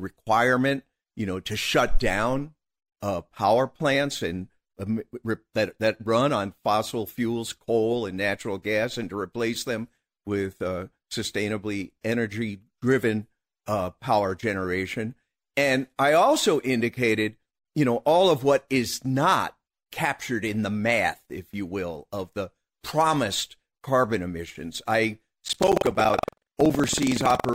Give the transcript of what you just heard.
requirement, you know, to shut down uh, power plants and um, that that run on fossil fuels, coal and natural gas, and to replace them with uh, sustainably energy driven uh, power generation. And I also indicated, you know, all of what is not captured in the math, if you will, of the promised carbon emissions. I spoke about overseas